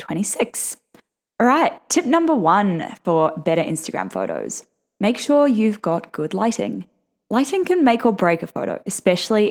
26. All right, tip number one for better Instagram photos make sure you've got good lighting. Lighting can make or break a photo, especially